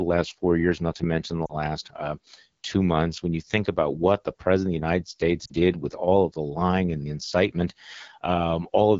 the last four years, not to mention the last, uh, two months, when you think about what the president of the United States did with all of the lying and the incitement, um, all of